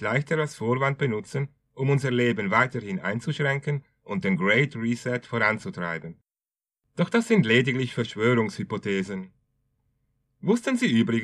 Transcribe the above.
leichter als Vorwand benutzen, um unser Leben weiterhin einzuschränken und den Great Reset voranzutreiben. Doch das sind lediglich Verschwörungshypothesen. Wussten Sie